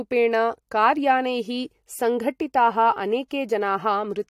car यानैः संघट्टिताः अनेके जनाः